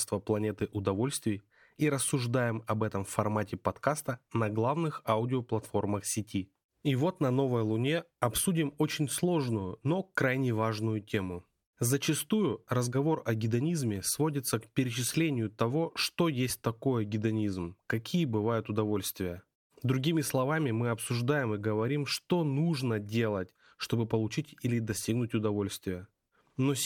планеты удовольствий и рассуждаем об этом в формате подкаста на главных аудиоплатформах сети. И вот на новой Луне обсудим очень сложную, но крайне важную тему. Зачастую разговор о гедонизме сводится к перечислению того, что есть такое гедонизм, какие бывают удовольствия. Другими словами, мы обсуждаем и говорим, что нужно делать, чтобы получить или достигнуть удовольствия. Но